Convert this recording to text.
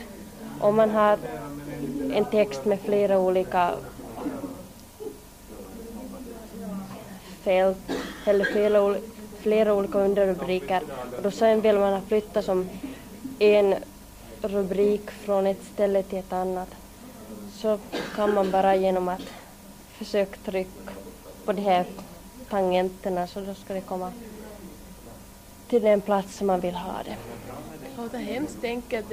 Om man har en text med flera olika fält eller flera, flera olika underrubriker och då sen vill man flytta som en rubrik från ett ställe till ett annat så kan man bara genom att försöka trycka på de här tangenterna så då ska det komma till den plats som man vill ha det. Låter hemskt enkelt det